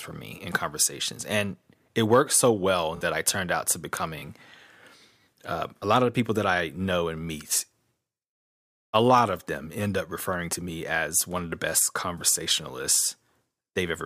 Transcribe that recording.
for me in conversations. And it worked so well that I turned out to becoming uh, a lot of the people that I know and meet. A lot of them end up referring to me as one of the best conversationalists they've ever